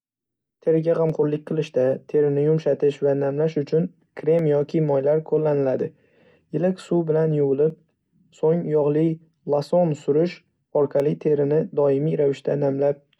Teriga g'amxo'rlik qilishda terini yumshatish va namlash uchun krem yoki moylar qo'llaniladi. Iliq suv bilan yuvilib, so'ng yog'li loson surish orqali terini doimiy ravishda namlab